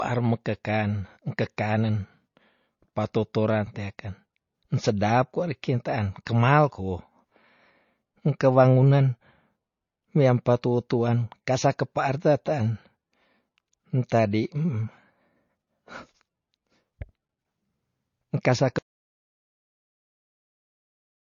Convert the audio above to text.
mekekan- engkekanen patotoran teaken en sedap kwa reken ta an kemal ko engke wangunan weampa tu tuan kasa kepa ar teten entadi engkasa tang